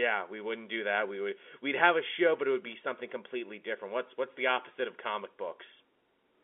Yeah, we wouldn't do that. We would we'd have a show, but it would be something completely different. What's what's the opposite of comic books?